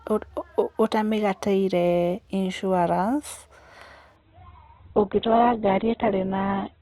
ũtamĩgatĩire insurance. Ũngĩtwara ngari ũtarĩ na,